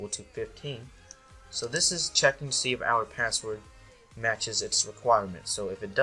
to 15 so this is checking to see if our password matches its requirements. So if it